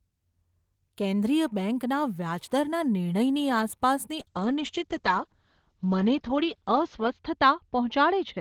કેન્દ્રીય બેંકના વ્યાજ દરના નિર્ણયની આસપાસની અનિશ્ચિતતા મને થોડી અસ્વસ્થતા પહોંચાડે